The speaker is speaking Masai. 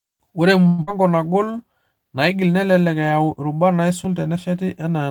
Ore mpango nagol, naigiil nelelek eyau irubat naaisul tenesheti enaa